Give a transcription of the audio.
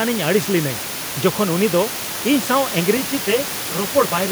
ᱪᱮᱛᱟᱱᱤᱧ ᱟᱹᱲᱤᱥ ᱞᱤᱱᱟᱹᱧ ᱡᱚᱠᱷᱚᱱ ᱩᱱᱤ ᱫᱚ ᱤᱧ ᱥᱟᱶ ᱤᱝᱨᱮᱡᱤᱛᱮ ᱨᱚᱯᱚᱲ ᱵᱟᱭ